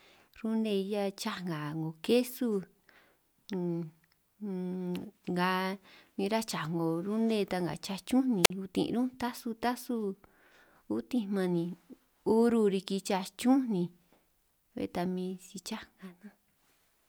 rune 'hia chaj nga 'ngo kesu unn, unn nga min ráj chaj 'ngo rune ta nga chachún ni utin' ñún tasu tasu utinj man ni uru man riki chachúnj ni, bé ta min si chaj ngaj nanj ánj.